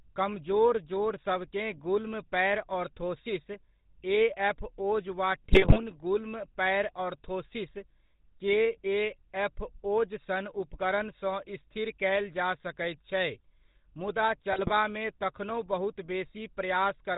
कमजोर जोड़सभकेँ गुल्म पाएर ऑर्थोसिस, ए.एफ.ओज वा ठेहुन गुल्म पाएर ऑर्थोसिस, के.ए.एफ.ओज सन उपकरणसँ स्थिर कयल जा सकैत छै, मुदा चलबामे तखनहु बहुत बेसी प्रयास